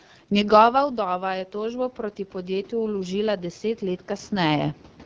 Njegova vdova je tožbo proti podjetju vložila deset let kasneje.